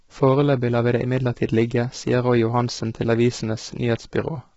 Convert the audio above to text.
Foreløpig lar vi det imidlertid ligge, sier Roy Johansen til Avisenes Nyhetsbyrå